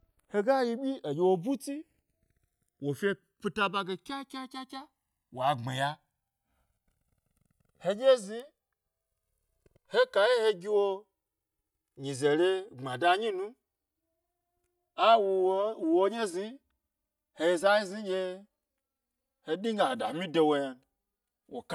hega yi ɓyi eɗye wo butsi wo fye pita ba ge kya kya kya kya, wa gbmi ya, heɗye zni he ka ye he giwo nize re gbmada nyi num a wuwo, heɗye zni he yi za zni ɗye he dingahe dami de wo ynan wo ka